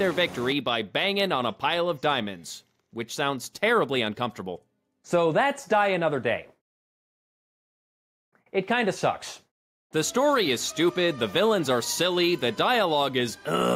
their victory by banging on a pile of diamonds, which sounds terribly uncomfortable. So that's Die Another Day. It kinda sucks. The story is stupid, the villains are silly, the dialogue is